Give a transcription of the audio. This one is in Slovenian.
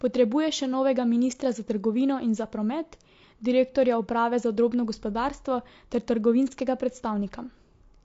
Potrebuje še novega ministra za trgovino in za promet, direktorja uprave za drobno gospodarstvo ter trgovinskega predstavnika.